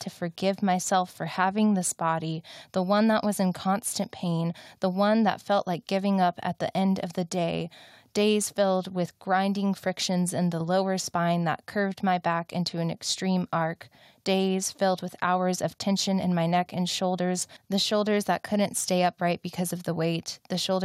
to forgive myself for having this body, the one that was in constant pain, the one that felt like giving up at the end of the day, days filled with grinding frictions in the lower spine that curved my back into an extreme arc, days filled with hours of tension in my neck and shoulders, the shoulders that couldn't stay upright because of the weight, the shoulders